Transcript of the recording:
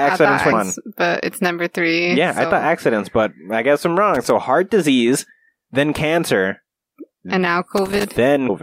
accidents I thought one, but it's number three. Yeah, so. I thought accidents, but I guess I'm wrong. So heart disease, then cancer, and now COVID. Then COVID.